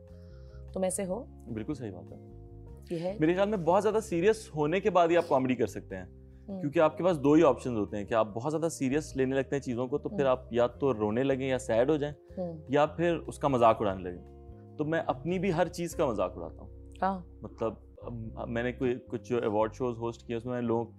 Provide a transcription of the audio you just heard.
हैं तुम ऐसे हो बिल्कुल सही बात है ये है मेरे ख्याल में बहुत ज़्यादा सीरियस होने के बाद ही आप कॉमेडी कर सकते हैं हम्म। क्योंकि आपके पास दो ही ऑप्शन होते हैं कि आप बहुत ज़्यादा सीरियस लेने लगते हैं चीज़ों को तो फिर हम्म। आप या तो रोने लगें या सैड हो जाएं हम्म। या फिर उसका मजाक उड़ाने लगे तो मैं अपनी भी हर चीज़ का मजाक उड़ाता हूँ हाँ। मतलब मैंने कोई कुछ अवार्ड शोज होस्ट किए उसमें लोगों